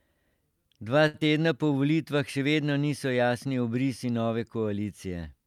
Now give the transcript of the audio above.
Dva tedna po volitvah še vedno niso jasni obrisi nove koalicije.